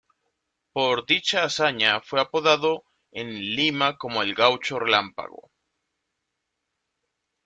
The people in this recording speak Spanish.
Por dicha hazaña fue apodado en Lima como "El Gaucho Relámpago".